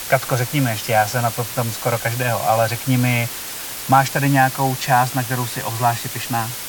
Katko, řekni mi ještě, já se na to ptám skoro každého, ale řekni mi, máš tady nějakou část, na kterou si obzvláště pišná?